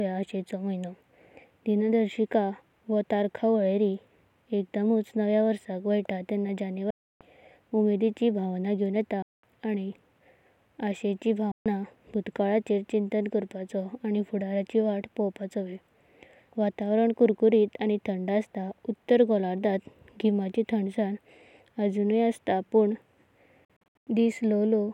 अशेचो म्हायानो! दिनदर्शिका वा तर्खावलरी एकदमुच नव्या वर्षाक वालता तेंना जानेवरी उमेदिची भावना घेवन येता। आनी अशाची भावना भूतकालाचेर चिंतन करपाचो आनी फुदराची वाटा फलोवापाचो वेळा। वातावरण कुरकुरिता आनी थंद असता। उत्तर गोलार्धांता गीमाची थंदासना अजुनया अस्त, पण दिस ल्हावु ल्हावु